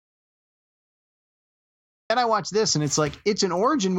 then I watch this and it's like, it's an origin